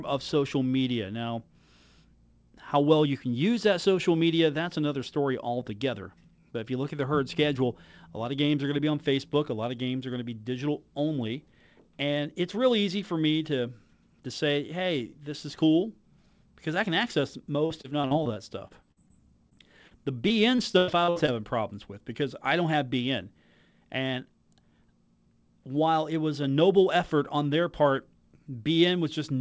of social media. Now, how well you can use that social media, that's another story altogether. But if you look at the herd schedule, a lot of games are going to be on Facebook, a lot of games are going to be digital only. And it's really easy for me to to say, "Hey, this is cool." Because I can access most if not all that stuff. The BN stuff I was having problems with because I don't have BN. And while it was a noble effort on their part BN was just